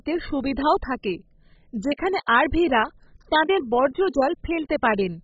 সুবিধাও থাকে, যেখানে আরভিরা তাঁদের বর্জ্য জল ফেলতে পারেন।